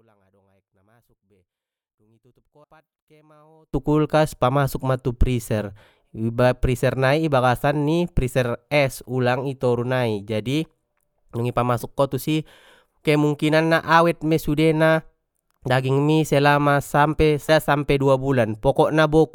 ulang adong aek na masuk be dung i tutup ko rapat ke maho tu kulkas pamasuk ma tu freezer freezer nai i bagasan ni freezer es ulang i toru nai jadi dung i pamasuk ko tusi kemungkinan na awet mei sudena daging mi selama sampe sada sampe dua bulan pokok na boku